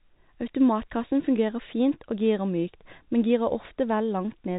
Automatkassen fungerer fint og girer mykt, men girer ofte vel langt